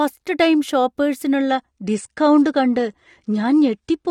First time ഷോപ്പേർസിനുള്ള discount കണ്ട് ഞാൻ ഞെട്ടിപ്പോയി.